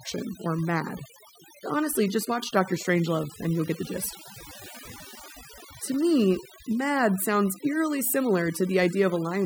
or MAD. Honestly, just watch Doctor Strangelove and you'll get the gist. To me, mad sounds eerily similar to the idea of alliances